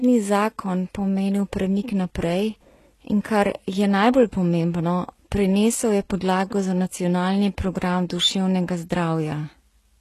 zakon pomenil premik naprej, in kar je najbolj pomembno, prinesel je podlago za nacionalni program duševnega zdravja.